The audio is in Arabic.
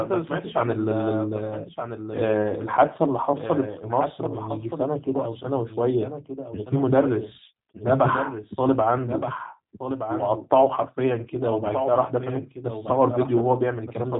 انت ما سمعتش عن ال... ما سمعتش عن ال... آه، الحادثة اللي حصلت في مصر من يجي سنة كده أو سنة وشوية إن في مدرس ذبح طالب عنده وقطعه حرفيا كده وبعد كده راح دفنه بس